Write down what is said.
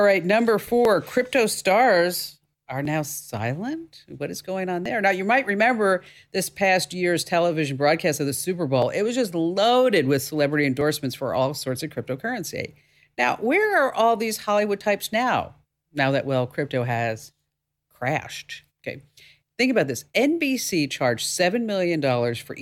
right, number four, crypto stars are now silent. What is going on there? Now, you might remember this past year's television broadcast of the Super Bowl. It was just loaded with celebrity endorsements for all sorts of cryptocurrency. Now, where are all these Hollywood types now? now that well crypto has crashed. Okay. Think about this. NBC charged $7 million for